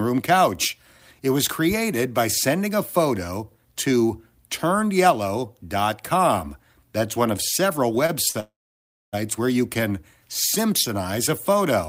room couch. It was created by sending a photo to turnedyellow.com. That's one of several websites where you can Simpsonize a photo.